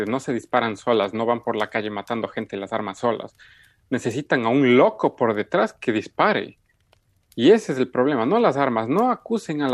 no se disparan solas, no van por la calle matando gente las armas solas. Necesitan a un loco por detrás que dispare. Y ese es el problema, no las armas. No acusen a